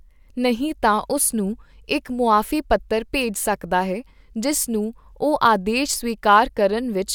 ਨਹੀਂ ਤਾਂ ਉਸ ਨੂੰ ਇੱਕ ਮੁਆਫ਼ੀ ਪੱਤਰ ਭੇਜ ਸਕਦਾ ਹੈ, ਜਿਸ ਨੂੰ ਉਹ ਆਦੇਸ਼ ਸਵੀਕਾਰ ਕਰਨ ਵਿੱਚ